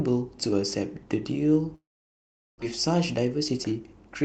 able to accept the deal with such diversity